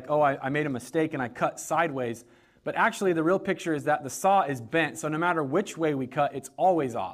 oh, I, I made a mistake and I cut sideways. But actually, the real picture is that the saw is bent, so no matter which way we cut, it's always off.